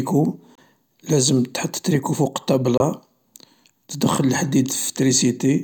تريكو لازم تحط التريكو فوق الطابلة، تدخل لحديد في التريسيتي،